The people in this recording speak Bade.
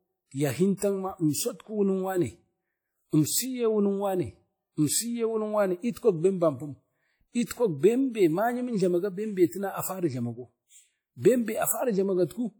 ya hinta ma imso wunin wane, imsi ye wunin wane, imsi ye wunin wane itkwan ben ba num itkwan ben ben ma'yimu jlamaga ben-ben a faru jlamago ben-ben